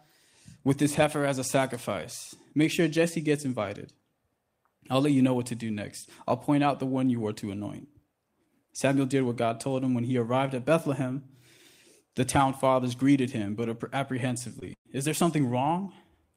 with this heifer as a sacrifice. Make sure Jesse gets invited. I'll let you know what to do next. I'll point out the one you are to anoint. Samuel did what God told him when he arrived at Bethlehem. The town fathers greeted him, but apprehensively. Is there something wrong?